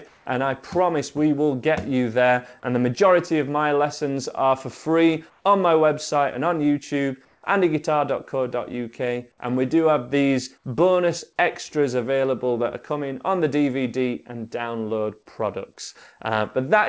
and I promise we will get you there. And the majority of my lessons are for free on my website and on YouTube andyguitar.co.uk and we do have these bonus extras available that are coming on the DVD and download products. Uh, but that